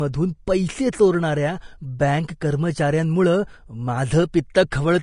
पैसे चोरणाऱ्या बँक कर्मचाऱ्यांमुळं माझं पित्त खवळतं.